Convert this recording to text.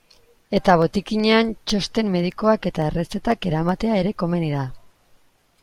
Eta botikinean txosten medikoak eta errezetak eramatea ere komeni da.